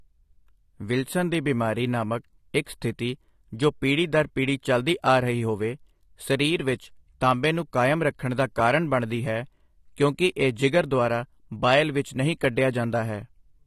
Wilson ਦੀ ਬਿਮਾਰੀ' ਨਾਮਕ ਇੱਕ ਸਥਿਤੀ ਜੋ ਪੀੜ੍ਹੀ ਦਰ ਪੀੜ੍ਹੀ ਚੱਲਦੀ ਆ ਰਹੀ ਹੋਵੇ, ਸਰੀਰ ਵਿੱਚ ਤਾਂਬੇ ਨੂੰ ਕਾਇਮ ਰੱਖਣ ਦਾ ਕਾਰਨ ਬਣਦੀ ਹੈ, ਕਿਉਂਕਿ ਇਹ ਜਿਗਰ ਦੁਆਰਾ ਬਾਇਲ ਵਿੱਚ ਨਹੀਂ ਕੱਢਿਆ ਜਾਂਦਾ ਹੈ।